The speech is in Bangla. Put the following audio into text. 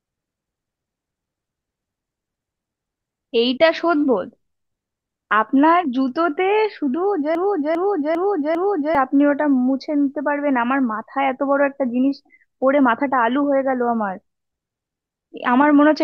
এইটা শোধবো আপনার জুতোতে শুধু যে আপনি ওটা মুছে নিতে পারবেন আমার মাথায় এত বড় একটা জিনিস পড়ে মাথাটা আলু হয়ে গেল আমার আমার মনে হচ্ছে